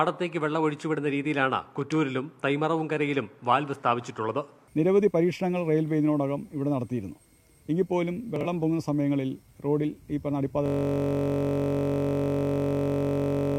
പാടത്തേക്ക് വെള്ളം ഒഴിച്ചുവിടുന്ന രീതിയിലാണ് കുറ്റൂരിലും തൈമറവും കരയിലും വാൽവ് സ്ഥാപിച്ചിട്ടുള്ളത് നിരവധി പരീക്ഷണങ്ങൾ റെയിൽവേ ഇതിനോടകം ഇവിടെ നടത്തിയിരുന്നു എങ്കിൽ പോലും വെള്ളം പൊങ്ങുന്ന സമയങ്ങളിൽ റോഡിൽ ഈ പറഞ്ഞ അടിപ്പാതകളിൽ